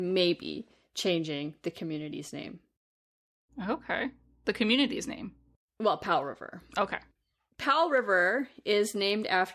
maybe changing the community's name. Okay. The community's name? Well, Powell River. Okay. Powell River is named